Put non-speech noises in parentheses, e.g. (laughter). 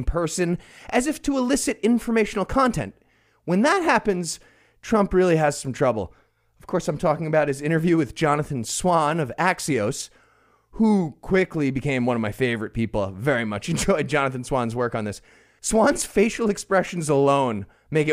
person, as if to elicit informational content. When that happens, Trump really has some trouble. Of course, I'm talking about his interview with Jonathan Swan of Axios, who quickly became one of my favorite people. Very much (laughs) enjoyed Jonathan Swan's work on this. Swan's facial expressions alone make it